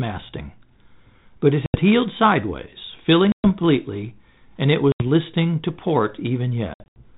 masting. But it heeled sideways, filling completely, and it was listing to port even yet.